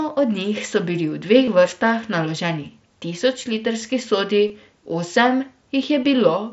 od njih so bili v dveh vrstah naloženi tisočlitrski sodi, osem jih je bilo